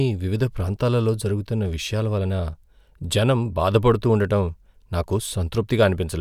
వివిధ ప్రాంతాలలో జరుగుతున్న విషయాల వలన జనం బాధపడుతూండటం నాకు సంతృప్తిగా అనిపించలేదు.